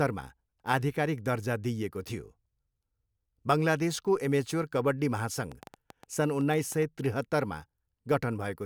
आधिकारिक दर्जा दिइएको थियो। बङ्गलादेशको एमेच्योर कबड्डी महासङ्घ सन् उन्नाइस सय त्रिहत्तरमा गठन भएको